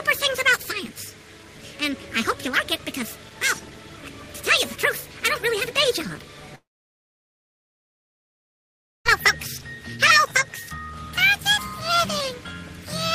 things about science. And I hope you like it because, well, to tell you the truth, I don't really have a day job.